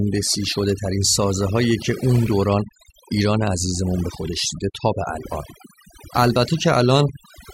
مهندسی شده ترین سازه هایی که اون دوران ایران عزیزمون به خودش دیده تا به الان. البته که الان